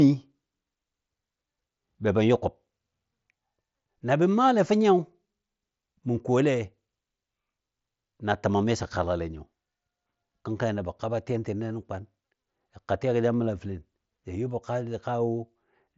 be ban yʊ kub, na bə maale fou nyiyo mə kole na təmɔ miso kalalɛ nyo. Kənkkənɨ nəbɔ kaba tiyagɔlɛ nən kwan, ja ka tiyagɔ ja məlam fəlen ja yʊbɔ ko